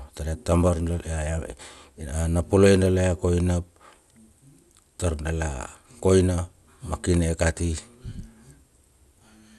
tar ya tabar ya a na poloe dala ya koina ap tar dala koina ma kiine kati,